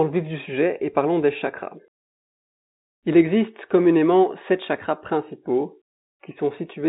le vif du sujet et parlons des chakras. Il existe communément sept chakras principaux qui sont situés